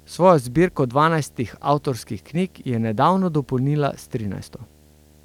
Svojo zbirko dvanajstih avtorskih knjig je nedavno dopolnila s trinajsto.